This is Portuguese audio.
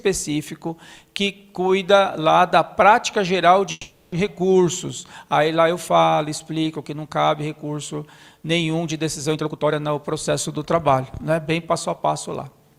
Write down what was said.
específico que cuida lá da prática geral de recursos. Aí lá eu falo, explico que não cabe recurso nenhum de decisão interlocutória no processo do trabalho, é? bem passo a passo lá.